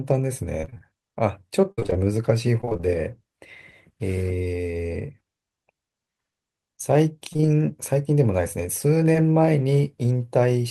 単ですね。あ、ちょっとじゃあ難しい方で、えー、最近、最近でもないですね。数年前に引退